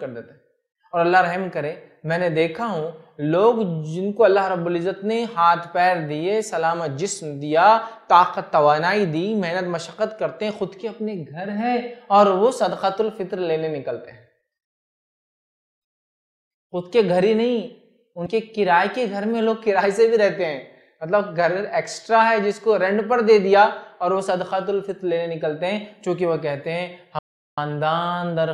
कर देते हैं और अल्लाह रहम करे मैंने देखा हूँ लोग जिनको अल्लाह रब्ज़त ने हाथ पैर दिए सलामत जिस्म दिया ताकत तोानाई दी मेहनत मशक्क़त करते हैं ख़ुद के अपने घर है और वो सदक़तुल्फ़ित्र लेने निकलते हैं खुद के घर ही नहीं उनके किराए के घर में लोग किराए से भी रहते हैं मतलब घर एक्स्ट्रा है जिसको रेंट पर दे दिया और वो सदक़ातुल फित्र लेने निकलते हैं चूँकि वह कहते हैं हम ख़ानदान दर